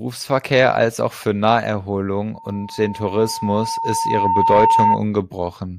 Berufsverkehr als auch für Naherholung und den Tourismus ist ihre Bedeutung ungebrochen.